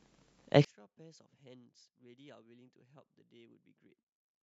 extra pairs of hands ready and willing to help the day would be great